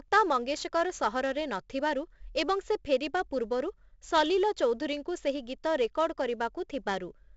ଲତା ମଙ୍ଗେସକର ସହରରେ ନଥିବାରୁ ଏବଂ ସେ ଫେରିବା ପୂର୍ବରୁ ସଲିଲ ଚୌଧୁରୀଙ୍କୁ ସେହି ଗୀତ ରେକର୍ଡ଼ କରିବାକୁ ଥିବାରୁ,